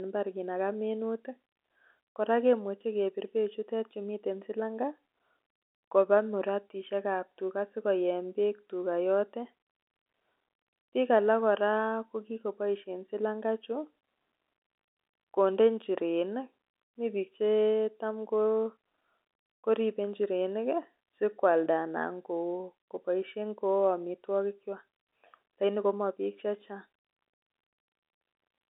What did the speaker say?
imbaar kinagaa minutik. Kora kimuche kebiir bechutet en silangaa kobaa muratisiek ab tugaa sikoyeen beek tugaa yotet. Bikalak kora komuch koboishien silangosiek kobaen injirenik, mii bik cheboe injirenik koaldaa anan koboishien ko amitwogiikchwak, lakini komo biik chechang.